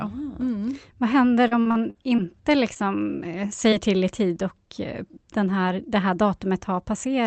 ja. Mm. Vad händer om man inte liksom eh, säger till i tid och eh, den här, det här datumet har passerat?